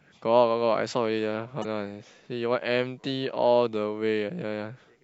got got got I saw already see !wah! empty all the way ya ya